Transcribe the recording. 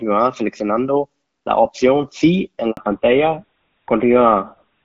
continuar seleccionando la opción "Sí" en la pantalla "¿Continuar?".